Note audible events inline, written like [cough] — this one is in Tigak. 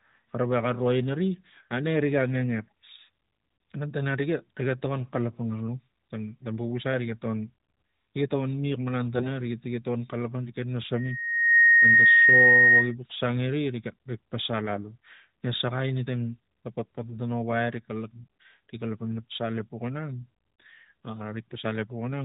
xara vexa ro inari aneng erik anginiak malan tana riga togon niax malan tana riga togon xalapang riken nasami nalan ta so vogi bux sangiri rigon rik pasal alu e saxai ina tang [unintelligible] rik- rik xalapang pasal expux inang rik pasal epux ina a